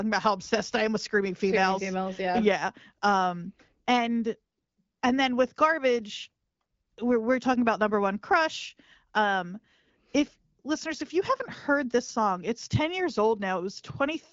about how obsessed I am with screaming females. Screaming females, yeah. Yeah. Um, and and then with garbage, we're we're talking about number one crush. Um, if listeners, if you haven't heard this song, it's 10 years old now. It was